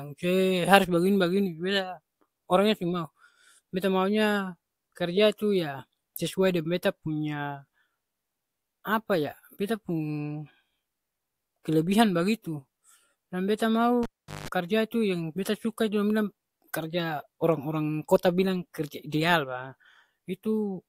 se harus bagini-bagini, beta orangnya seng mau. Beta maunya karja tu ya sesuai deng beta punya apa ya, beta pung kelebihan bagitu. Dan beta mau karja tu yang beta suka dong bilang karja orang-orang kota bilang kerja ideal. Itu